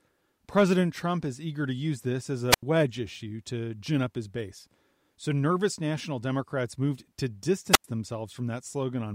President Trump is eager to use this as a wedge issue to gin up his base. So nervous national Democrats moved to distance themselves from that slogan on